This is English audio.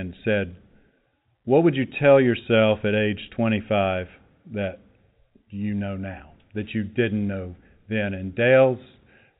said, "What would you tell yourself at age 25 that you know now that you didn't know then?" And Dale's